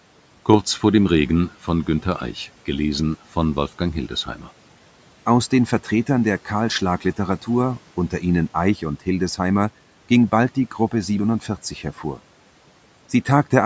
Kurz vor dem Regen von Günter Eich, gelesen von Wolfgang Hildesheimer. Aus den Vertretern der Kahlschlagliteratur, unter ihnen Eich und Hildesheimer, ging bald die Gruppe 47 hervor. Sie tagte